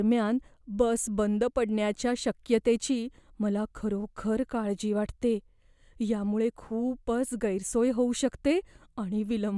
बस बंद पडण्याच्या शक्यतेची मला खरोखर काळजी वाटते, यामुळे खूपच गैरसोय होऊ शकते आणि विलंब